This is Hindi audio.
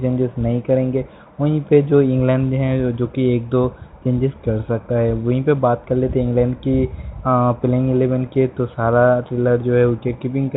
चेंजेस नहीं करेंगे वहीं पे जो इंग्लैंड हैं जो कि एक दो चेंजेस कर सकता है वहीं पे बात कर लेते हैं इंग्लैंड की प्लेइंग एलेवन के तो सारा ट्रेलर जो है विकेट कीपिंग